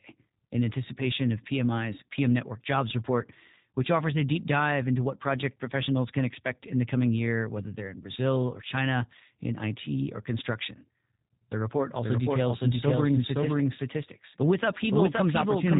in anticipation of PMI's PM Network Jobs Report, which offers a deep dive into what project professionals can expect in the coming year, whether they're in Brazil or China, in IT or construction. The report also details some sobering statistics. But with upheaval comes opportunity,